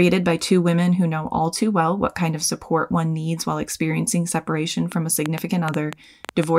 Created by two women who know all too well what kind of support one needs while experiencing separation from a significant other,